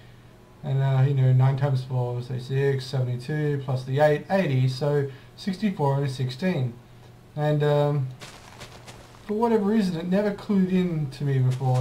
And uh, you know, 9 times 4 is 6, 72, plus the 8, 80, so 64 and a 16. And um, for whatever reason, it never clued in to me before